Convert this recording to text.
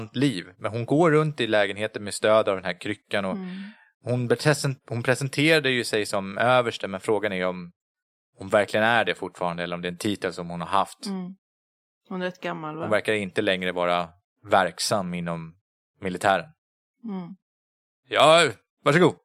liv. Men hon går runt i lägenheten med stöd av den här kryckan och mm. hon, hon presenterade ju sig som överste, men frågan är om hon verkligen är det fortfarande eller om det är en titel som hon har haft. Mm. Hon är rätt gammal va? Hon verkar inte längre vara verksam inom militären. Mm. Ja, varsågod,